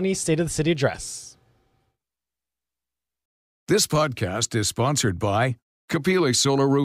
State of the City address. This podcast is sponsored by Kapili Solar